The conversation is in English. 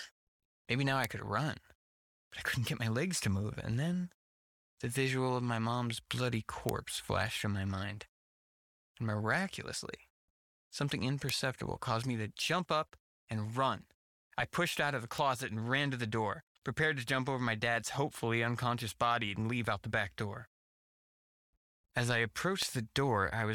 Maybe now I could run but I couldn't get my legs to move. And then the visual of my mom's bloody corpse flashed in my mind. And miraculously, something imperceptible caused me to jump up and run. I pushed out of the closet and ran to the door, prepared to jump over my dad's hopefully unconscious body and leave out the back door. As I approached the door, I was